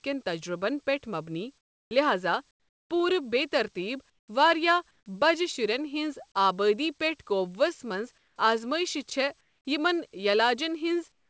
کٮ۪ن تجربن پیٹھ مبنی، لحاذا پوٗرٕ بے ترتیب ، وارِیاہ بجہِ شرین ہنزِ آبٲدی پٮ۪ٹھ قوبوُہس منٛز آزمٲیشہِ چھے٘ یمن یلاجن ہٕنٛز